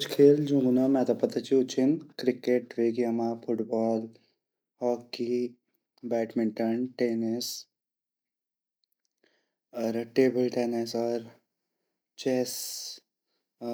खेल जुंगू नौ मेते पता ची उ छिन क्रिकेट वेगि हमा फुटबॉल, हॉकी ,बैडमिंटन, टेनिस अर टेबल टैनिस अर चैस